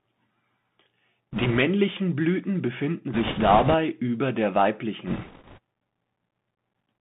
Die männlichen Blüten befinden sich dabei über der weiblichen.